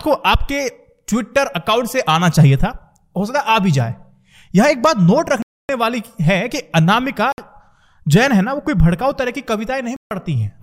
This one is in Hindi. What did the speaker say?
को आपके ट्विटर अकाउंट से आना चाहिए था हो सकता आ भी जाए यह एक बात नोट रखने वाली है कि अनामिका जैन है ना वो कोई भड़काऊ तरह की कविताएं नहीं पढ़ती हैं